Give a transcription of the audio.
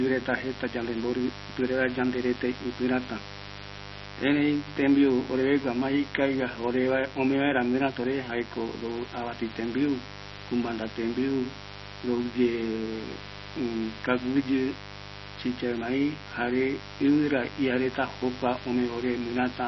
reta, ipuere vaera yanderete omomɨrata, erei tembiu orevegua mas ikaviva, omee vaera mɨrata ore jaeko rou, avati tembiu, kcumanda tembiu, rouyee kaguɨyɨ, chicha de maiz, jare ɨvɨra iareta, jokua ome ore mɨrata,